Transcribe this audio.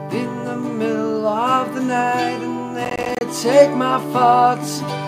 in the middle of the night and they take my thoughts